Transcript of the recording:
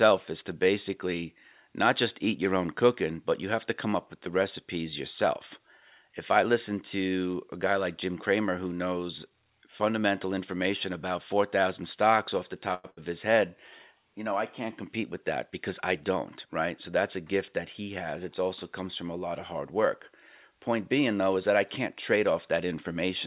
is to basically not just eat your own cooking, but you have to come up with the recipes yourself. If I listen to a guy like Jim Cramer who knows fundamental information about 4,000 stocks off the top of his head, you know, I can't compete with that because I don't, right? So that's a gift that he has. It also comes from a lot of hard work. Point being, though, is that I can't trade off that information.